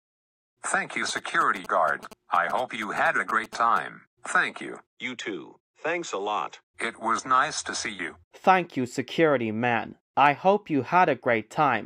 Thank you, security guard. I hope you had a great time. Thank you. You too. Thanks a lot. It was nice to see you. Thank you, security man. I hope you had a great time.